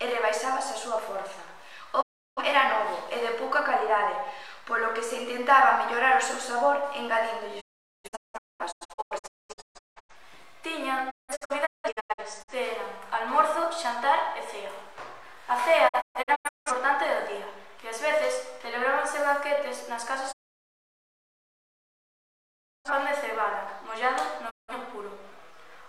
e rebaixábase a súa forza. O era novo e de pouca calidade, polo que se intentaba mellorar o seu sabor engadíndolle sustancias aromáticas ou resinas. Tiñan tres comidas diarias, que eran almorzo, xantar e cea. A cea era máis importante do día, e ás veces celebrábanse banquetes nas casas pan de cebada, mollado no puro,